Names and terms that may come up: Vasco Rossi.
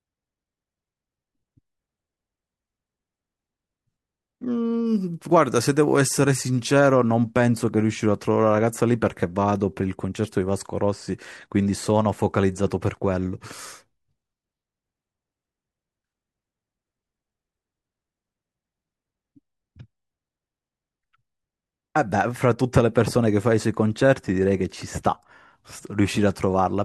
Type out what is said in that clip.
Mm, guarda, se devo essere sincero, non penso che riuscirò a trovare la ragazza lì perché vado per il concerto di Vasco Rossi, quindi sono focalizzato per quello. Eh beh, fra tutte le persone che fa i suoi concerti direi che ci sta s- riuscire a trovarla,